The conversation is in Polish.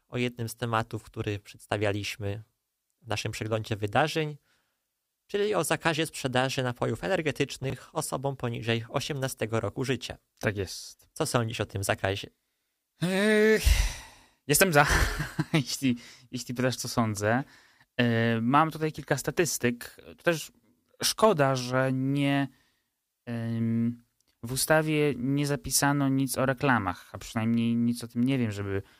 o jednym z tematów, który przedstawialiśmy w naszym przeglądzie wydarzeń, czyli o zakazie sprzedaży napojów energetycznych osobom poniżej 18 roku życia. Tak jest. Co sądzisz o tym zakazie? Ech, jestem za, jeśli, jeśli pytasz, co sądzę. mam tutaj kilka statystyk. To też szkoda, że nie w ustawie nie zapisano nic o reklamach, a przynajmniej nic o tym nie wiem, żeby